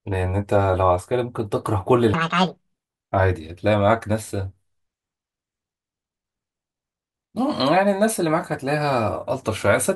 لان انت لو عسكري ممكن تكره كل اللي معاك عادي عادي هتلاقي معاك ناس مم، يعني الناس اللي معاك هتلاقيها ألطف شوية بس